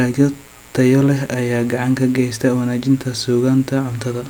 Dalagyo tayo leh ayaa gacan ka geysta wanaajinta sugnaanta cuntada.